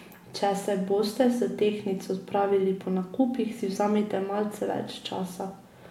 Če se boste s tehtnico odpravili po nakupih, si vzemite malce več časa.